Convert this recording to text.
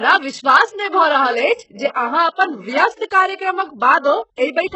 विश्वास नहि भऽ रहल अछि जे अहाँ अपन व्यस्त कार्यक्रमक बादो एहि